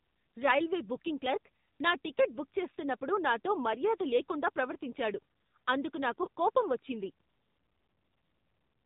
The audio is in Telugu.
రైల్వే బుకింగ్ క్లర్క్ నా టికెట్ బుక్ చేస్తున్నప్పుడు నాతో మర్యాద లేకుండా ప్రవర్తించాడు. అందుకు నాకు కోపం వచ్చింది.